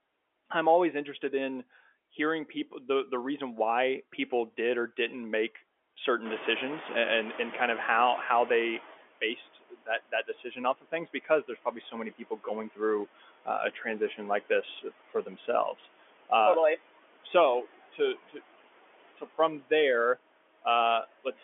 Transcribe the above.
I'm always interested in hearing people the the reason why people did or didn't make certain decisions and and kind of how how they based that that decision off of things because there's probably so many people going through uh, a transition like this for themselves. Uh, totally. So to to so from there, uh, let's